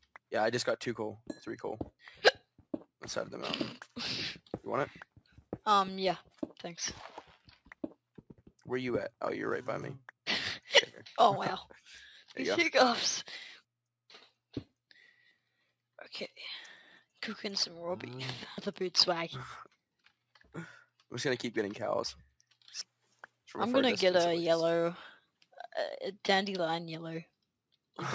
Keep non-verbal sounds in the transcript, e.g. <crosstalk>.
Yeah, I just got two coal, three coal. <gasps> Let's have them out. You want it? Um, yeah. Thanks. Where you at? Oh, you're right by me. <laughs> oh, wow. <laughs> These hiccups. Okay. Cooking some raw mm. <laughs> beef. the boot swag. I'm just gonna keep getting cows. I'm gonna get a yellow dandelion yellow.